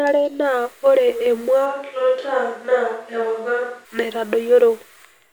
naa ore emua loltaa na ewang'an naitodoyioro